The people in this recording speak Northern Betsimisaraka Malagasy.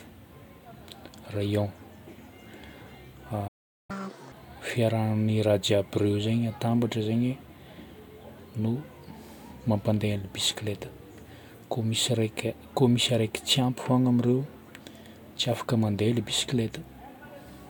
rayons. Fiarahan'ny raha jiaby ireo zegny atambatra zegny no mampandeha ny bisikileta. Koa misy raika, koa misy araiky tsy ampy fogna amin'ireo, tsy afaka mandeha ilay bisikileta.